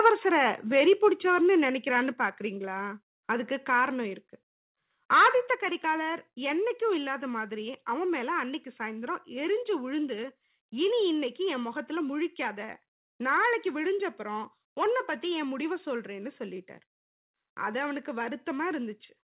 இளவரசரை வெறி பிடிச்சவர்னு நினைக்கிறான்னு பாக்குறீங்களா அதுக்கு காரணம் இருக்கு ஆதித்த கரிகாலர் என்னைக்கும் இல்லாத மாதிரி அவன் மேல அன்னைக்கு சாயந்தரம் எரிஞ்சு விழுந்து இனி இன்னைக்கு என் முகத்துல முழிக்காத நாளைக்கு விழிஞ்சப்புறம் உன்னை பத்தி என் முடிவை சொல்றேன்னு சொல்லிட்டார் அது அவனுக்கு வருத்தமா இருந்துச்சு